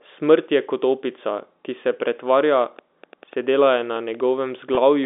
Smrt je kot opica, ki se pretvarja, sedela je na njegovem vzglavju,